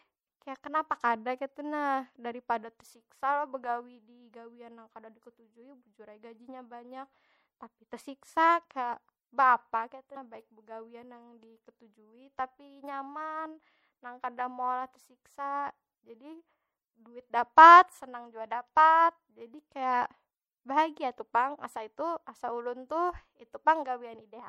kaya kenapa kada kaytu nah. Daripada tesiksa lo begawi di gawian nang kada diketujui. Bujur ai gajinya banyak, tapi tesiksa. Kaya, beaapa kaytu nah. baik begawian nang di ketujui tapi nyaman, nang kada meoolah tesiksa. Jadi duit dapat, senang jua dapat. Jadi kaya, bahagia tu pang. Asa itu, asa ulun tuh, itu pang gawian ideal.